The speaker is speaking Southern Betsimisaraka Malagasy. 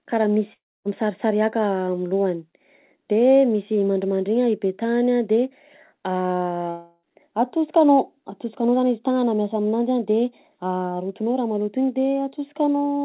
karaha misy misarisariàka am'lohany, de misy mandrimandry igny a ipetahany a de atosikanao, atosikanao zany izy, tagnana miasa aminanjy a de rotonao raha maloto igny de atosikanao